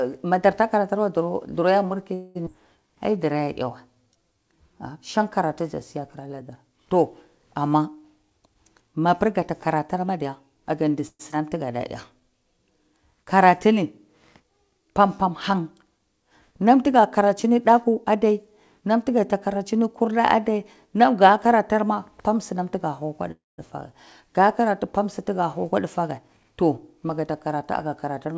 madar ta karatur wai dura ya mulki niya ai daraya wai a, shan karatu dzasiya kir aladar toh ama mapir gata kata karatur madiya aga sunan tigadiya ya karatuni pampam han nam tiya karacini dakwu adai nam tiga karacini kurda adai nam ag karatur ma pam sunam akwa duge geh ga karatu ma pam su tigi hau akwa duge geh yo maga ta karatume aga karatur